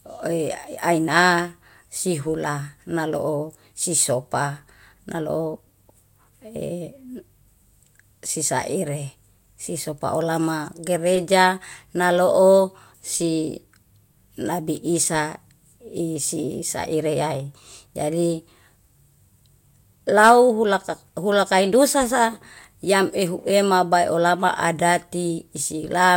e aina sihula naloo sisopa nalo e sisaire sisopa olama gereja naloo si nabiisa isi saire rae, jadi lau hulaka idusasa yamehu hema baiolama adati isilam